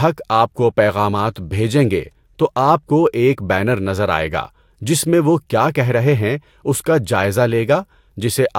گاہک آپ کو پیغامات بھیجیں گے تو آپ کو ایک بینر نظر آئے گا جس میں وہ کیا کہہ رہے ہیں اس کا جائزہ لے گا جسے